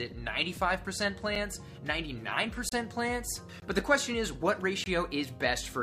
it 95% plants, 99% plants? But the question is, what ratio is best for